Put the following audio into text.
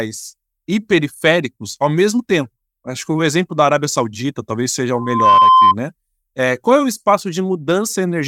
e periféricos ao mesmo tempo. Acho que o exemplo da Arábia Saudita talvez seja o melhor aqui, né? É, qual é o espaço de mudança energética